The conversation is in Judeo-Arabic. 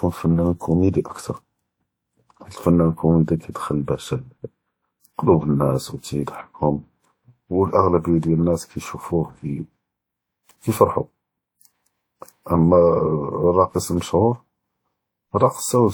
פַנַّאן כּוּמִידִי אַחְסַן، חִית אֶלְפַנַّאן אֶלְכּוּמִידִי כִּיְדְכּוּל אֶלְבַּהְגַ'ה לִקְלוּב אֶנְנַאס וְתַאיְדְחַכְּהוּם, וּאֶלְאַעְ'לַבִּיָּה תַּאְע אֶנְנַאס כִּי יְשוּפוּה כָּאיְפְרַחוּ, אַמָּא אֶרְרָאקִץ' אֶלְמַשְׁהוּר, אֶרְרָאקִץ' תַאהוּ